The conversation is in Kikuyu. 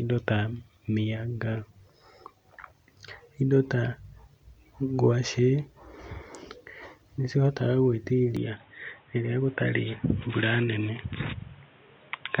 Indo ta mianga, indo ta ngwacĩ, nĩcihotaga gwĩtiria rĩrĩa gũtarĩ mbura nene